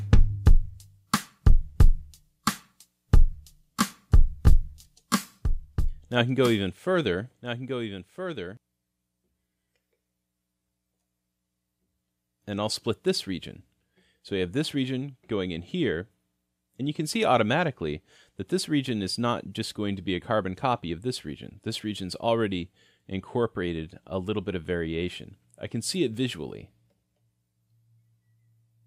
Now I can go even further. And I'll split this region. So we have this region going in here. And you can see automatically that this region is not just going to be a carbon copy of this region. This region's already incorporated a little bit of variation. I can see it visually.